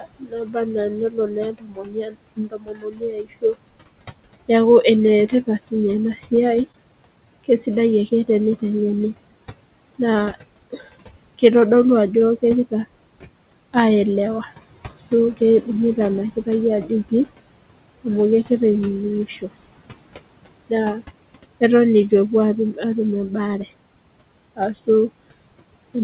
naba enaa nelo naa entomononi aisho. Neeku enetipat sinye enasiai, kesidai ake teniteng'eni. Naa kitodolu ajo kekira aelewa asu keibung'ita enakirai ajoki, amu kekira ainining'isho. Naa, eton eitu epuo atum ebaare, asu